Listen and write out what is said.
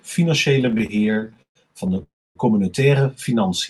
financiële beheer van de communautaire financiën.